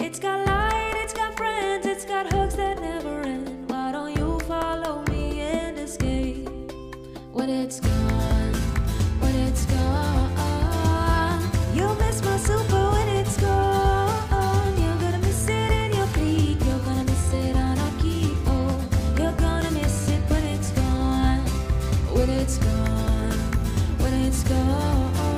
that never end. Why don't you follow me and escape when it's gone?